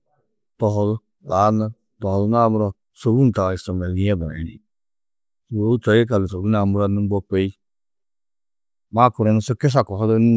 tohudú. tohudunãá muro sôbun taũ istimaalnîe barayini. Sûbou toi yikallu sôbun-ã muro nû mbo kôi makuru ni su kisa kohuduru